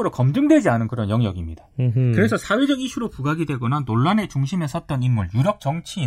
검증되지 않은 그런 영역입니다. 으흠. 그래서 사회적 이슈로 부각이 되거나 논란의 중심에 섰던 인물, 유력 정치인을